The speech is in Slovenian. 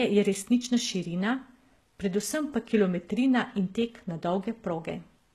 je resnično širina, predvsem pa kilometrina in tek na dolge proge.